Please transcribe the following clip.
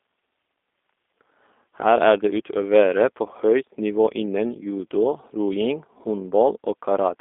- Her er det utøvere på høyt nivå innen judo, roing, håndball og karate.